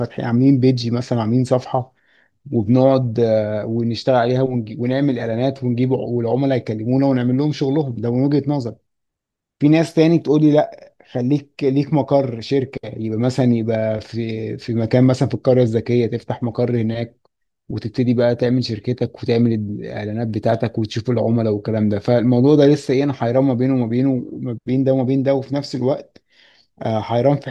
فاتحين عاملين بيجي مثلا عاملين صفحة وبنقعد آه، ونشتغل عليها ونجي- ونعمل اعلانات ونجيب والعملاء يكلمونا ونعمل لهم شغلهم ده من وجهة نظري في ناس تاني تقول لي لا خليك ليك مقر شركة يبقى مثلا يبقى في في مكان مثلا في القرية الذكية تفتح مقر هناك وتبتدي بقى تعمل شركتك وتعمل الإعلانات بتاعتك وتشوف العملاء والكلام ده فالموضوع ده لسه إيه أنا حيران ما بينه وما بينه ما بين ده وما بين ده وفي نفس الوقت آه، حيران في